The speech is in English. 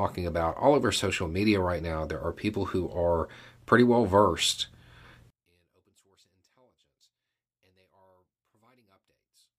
talking about, all over social media right now, there are people who are pretty well versed in open source intelligence and they are providing updates